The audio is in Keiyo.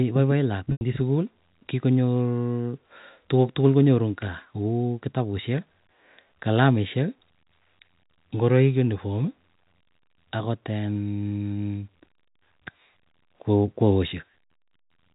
paipoen laak pendi sukul kikonyor, tuguk tukul konyoru ngaa. Ako kou kitabusyek, kalamisyek, ngoroik uniform, akot en kweosyek.